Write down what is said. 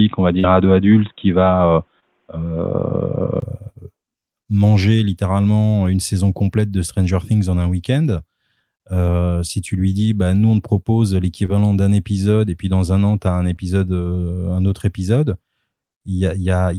on va dire ado-adulte, qui va manger littéralement une saison complète de Stranger Things en un week-end, euh, si tu lui dis, bah, nous, on te propose l'équivalent d'un épisode, et puis dans un an, tu as un, épisode, euh, un autre épisode, il y a,